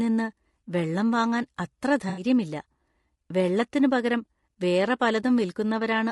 വെള്ളം വാങ്ങാൻ അത്ര ധൈര്യം ഇല്ല; വെള്ളത്തിന് പകരം വേറെ പലതും വിൽക്കുന്നവരാണ്